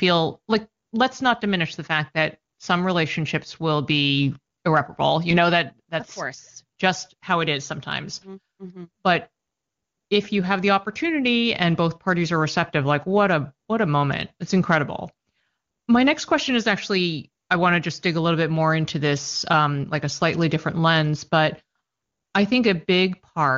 feel like let's not diminish the fact that some relationships will be irreparable. You know that that's of course. just how it is sometimes. Mm-hmm. mm-hmm. But if you have the opportunity and both parties are receptive, like what a what a moment. It's incredible. My next question is actually I want to just dig a little bit more into this um, like a slightly different lens, but I think a big part